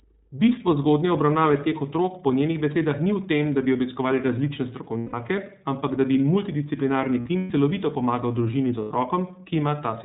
Bistvo zgodnje obravnave teh otrok po njenih besedah ni v tem, da bi obiskovali različne strokovnjake, ampak da bi multidisciplinarni tim celovito pomagal družini z otrokom, ki ima ta